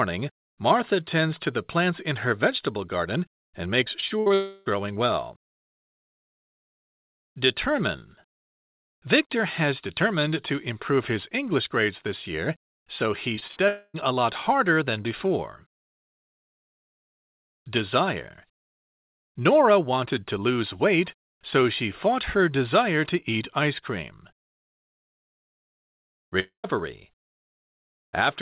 morning, Martha tends to the plants in her vegetable garden and makes sure growing well. Determine. Victor has determined to improve his English grades this year, so he's studying a lot harder than before. Desire. Nora wanted to lose weight, so she fought her desire to eat ice cream. Recovery. After